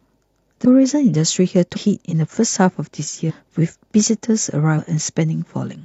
tourism industry here took hit in the first half of this with visitors arrivals and spending falling